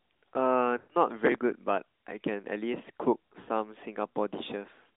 err not very good but I can at least cook some Singapore dishes